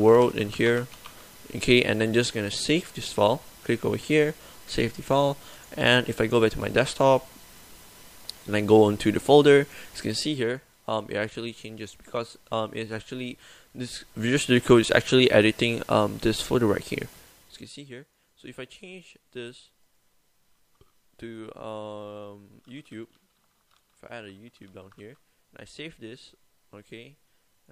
world in here okay and then just gonna save this file click over here save the file and if I go back to my desktop and I go into the folder as you can see here um, it actually changes because um, it's actually this Visual Studio Code is actually editing um, this folder right here as you can see here so if I change this to um, YouTube if I add a YouTube down here and I save this okay